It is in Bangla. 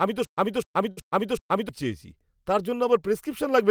চেয়েছি! তার জন্য আবার প্রেসক্রিপশন লাগবে